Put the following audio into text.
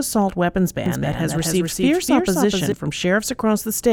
assault weapons ban that has received fierce opposition from sheriffs across the state.